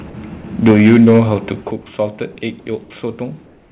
Do YOU know How to Cook Salted Egg Yolk Sotong